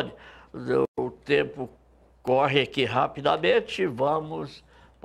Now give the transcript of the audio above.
o tempo corre aqui rapidamente, vamos